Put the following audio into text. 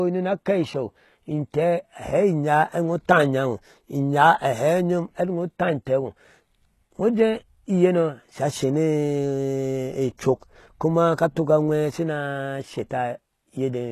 ni naaa akɛɛ ishow, intɛɛ a heli inya inoo utah inyanoinyaa a hɛɛ unyom ɛti utaa intɛɛno iŋo njɛɛ iyeno asha asheno ocok kuma sha tuk aŋwɛɛe shima shete naa shak e